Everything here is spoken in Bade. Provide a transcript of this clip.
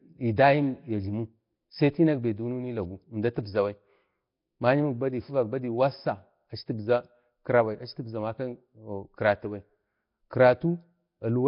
ədayim ya jlimu sai tinak bai dununi lagu əmda tabzabai ma'yimik badai wassa achi tabza karatu bai. Karatu, Ilwai